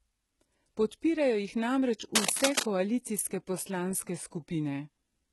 Podpirajo jih namreč vse koalicijske poslanske skupine.